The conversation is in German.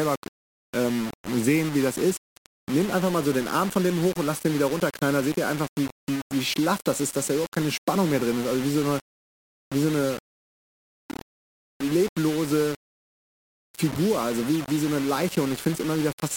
selber ähm, sehen, wie das ist. Nehmt einfach mal so den Arm von dem hoch und lasst den wieder runterknallen. Da seht ihr einfach, wie, wie, wie schlaff das ist, dass da überhaupt keine Spannung mehr drin ist. Also wie so eine, wie so eine leblose Figur, also wie, wie so eine Leiche. Und ich finde es immer wieder